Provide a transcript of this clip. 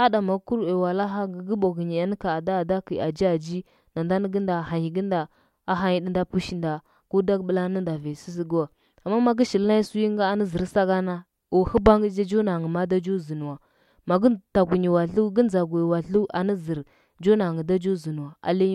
hahɗa magɚ wur uya walaha ngɚ gɚ ba gunyi nɚ ga ada ada ga aji aji namda nɚgɚnda hanyi gɚnda, a hanyi dɚnda pɚshinda go daga bɚta nɚnda vanya sɚ sɚgɚ wa amma magɚ shilnanyi sɚ wungɚ nɚ zɚr sagana o huba ngɚga jo nanghɚ ma da jo zɚnɚ wa magɚ tugui wadlu, gɚ ndzaguya wadlu jo narngh ma da jo zɚnɚ wa magɚ tugui wadlu, gɚ ndzaguya wadlu jo narngh ma da jo zɚndɚ wa alenyi